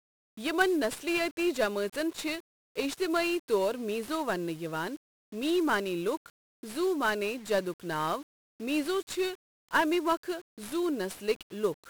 یِمن نسلِیٲتی جمٲژن چھِ اِجتِمٲعی طور میٖزو ونٛنہٕ یِوان مِی معنی لُکھ، زو معنی جَدُک ناو، میٖزو چھِ اَمہِ مۄکھٕ زو نسلٕكۍ لُکھ